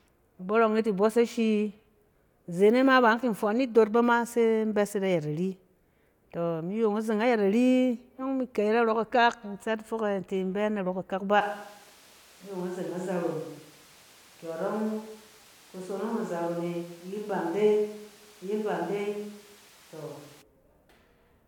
In bↄrↄng yit ibↄs ashi, izen e ma ba in kin fↄↄn yit dot ba ma se in bɛs yit ayɛt ari. tↄ imi yↄng azeng ayɛt ari, iyↄng imi kɛ yit narↄ kakak, in tsɛt fok ɛ-in tin bɛ arↄ kakak ba. Imi yong a zeng a zaron kyↄrↄng kusonong azoron e, iyit ban dai bɛ, tɔ